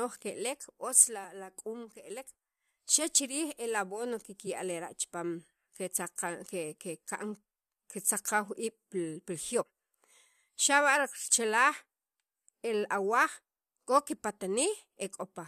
ke'elek otz lak'uum ke'elek che chirij elab'ono kikya' lera' chipam re kitzaqan ke ke tzaqaw iib' pi juyob' xa' b'a richalaj el awaj k'o kipatanij ek'o pa